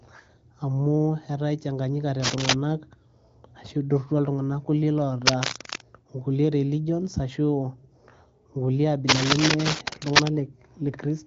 amu etaa ichaganyikate iltunganak arashu iduruata kulie tunganak oota ingulie religions Arashu ingulie abila leme iltunganak le christians